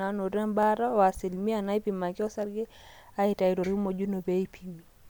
naanoto embaata o asilimia naaipimaki osarge aaitau torkimojino pee eipimi